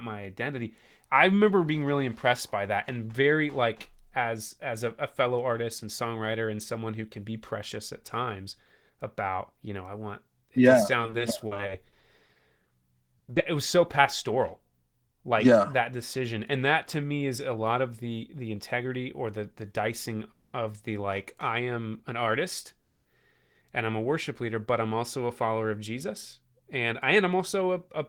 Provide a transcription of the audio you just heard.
my identity. I remember being really impressed by that, and very like as as a, a fellow artist and songwriter and someone who can be precious at times about you know I want yeah. to sound this way it was so pastoral like yeah. that decision and that to me is a lot of the the integrity or the the dicing of the like i am an artist and i'm a worship leader but i'm also a follower of jesus and i and i'm also a, a